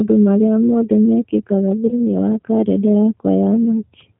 marĩa mothe mekĩkaga thĩinĩ wa kalendarĩ yakwa ya Machi